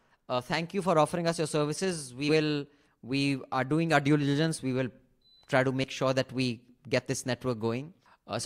uh, thank you for offering us your services. We will we are doing our due diligence. We will try to make sure that we get this network going. Uh, so